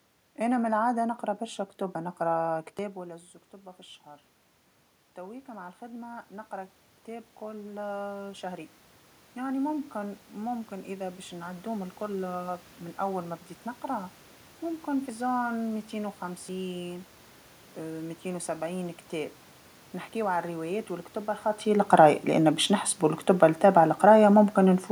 انا من العاده نقرا برشا كتب نقرا كتاب ولا زوز كتوبا في الشهر، تويكا مع الخدمه نقرا كتاب كل شهرين، يعني ممكن ممكن إذا باش نعدهم الكل من أول ما بديت نقرا ممكن في منطقة ميتين وخمسين ميتين وسبعين كتاب، نحكيو عالروايات والكتب الخاطيه القرايا، لأنو باش نحسبو الكتوبا القرايا ممكن نفوت